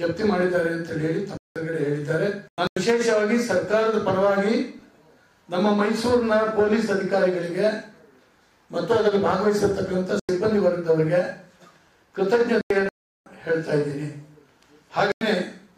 ಜಪ್ತಿ ಮಾಡಿದ್ದಾರೆ ಅಂತ ಹೇಳಿ ತಮ್ಮ ಎದುರುಗಡೆ ಹೇಳಿದ್ದಾರೆ ವಿಶೇಷವಾಗಿ ಸರ್ಕಾರದ ಪರವಾಗಿ ನಮ್ಮ ಮೈಸೂರಿನ ಪೊಲೀಸ್ ಅಧಿಕಾರಿಗಳಿಗೆ ಮತ್ತು ಅದರಲ್ಲಿ ಭಾಗವಹಿಸಿರ್ತಕ್ಕಂಥ ಸಿಬ್ಬಂದಿ ವರ್ಗದವರಿಗೆ ಕೃತಜ್ಞತೆಯನ್ನು ಹೇಳ್ತಾ ಇದ್ದೀನಿ ಹಾಗೆಯೇ